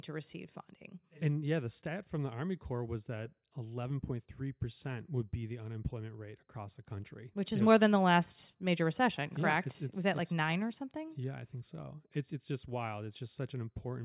to receive funding. And yeah, the stat from the Army Corps was that 11.3% would be the unemployment rate across the country. Which is more than the last major recession, correct? Yeah, it's, it's, Was that like 9 or something? Yeah, I think so. It's it's just wild. It's just such an important